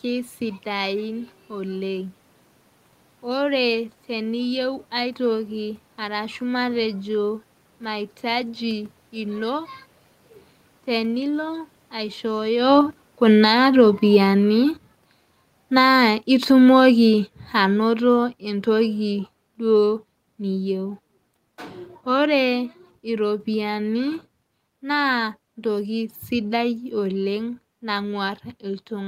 kisidain oleng'. Ore teniyeu aitoki arashu matejo mahitaji ino tenilo ashoyo kuna ropiani naa itomoki anoto entukii duo niyeu. Ore iropiani naa entoki sidai nang'uar iltung'ana.